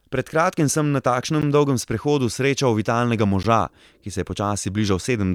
Pred kratkim sem na takšnem dolgem sprehodu srečal vitalnega moža, ki se je počasi bližal